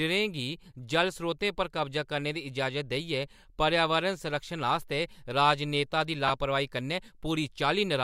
बिल्डरें गी जल स्रोतें पर कब्जा करने दी इजाज़त देइयै पर्यावरण संरक्षण आस्तै राजनेता दी लापरवाही कन्नै पूरी चाल्ली